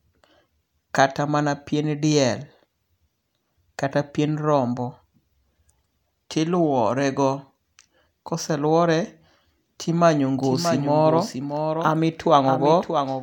kata mana pien diel, kata pien rombo. Tiluore go. Koseluore timanyo ngosi moro emitwang'ogo.